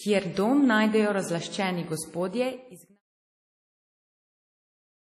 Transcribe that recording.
kjer dom najdejo razlaščeni gospodje, izgnani vitezi in pustolovci.